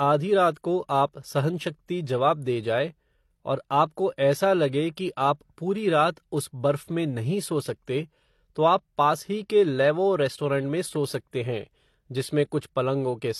आधी रात को आप, सहन शक्ति जवाब दे जाए, और आपको ऐसा लगे, कि आप पूरी रात उस बर्फ़ में नहीं सो सकते, तो आप पास ही के लैवो रेस्टॉरेंट में सो सकते हैं, जिसमें कुछ पलंगों के